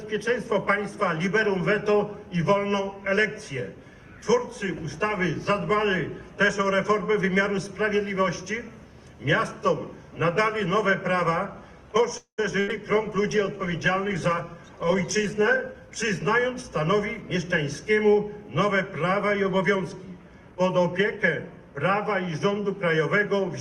bezpieczeństwo państwa liberum veto i wolną elekcję. Twórcy ustawy zadbali też o reformę wymiaru sprawiedliwości, miastom nadali nowe prawa, poszerzyli krąg ludzi odpowiedzialnych za ojczyznę, przyznając stanowi Mieszczańskiemu nowe prawa i obowiązki. Pod opiekę prawa i rządu krajowego